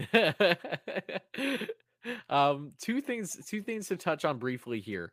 um, two things. Two things to touch on briefly here.